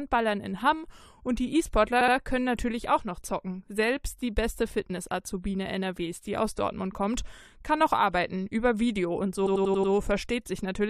Handballern in Hamm und die E-Sportler können natürlich auch noch zocken. Selbst die beste Fitness-Azubine NRWs, die aus Dortmund kommt, kann auch arbeiten über Video und so versteht sich natürlich.